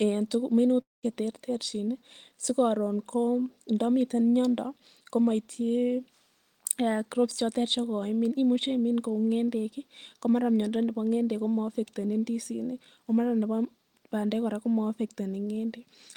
minutik che terterchin sikoron ko ndoiten miondo komityi crops chotet chekoimin. Imuche imin kou ng'endek , ko mara miondo nebo ng'endek komoaffecteni indisinik o mara nebo bandek kora komaaffecteni ng'endek.